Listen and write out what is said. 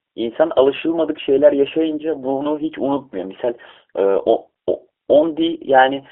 İnsan alışılmadık şeyler yaşayınca bunu hiç unutmuyor. Misal e, o, o on di yani